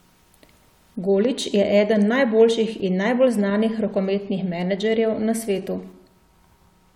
Golić je eden najboljših in najbolj znanih rokometnih menedžerjev na svetu.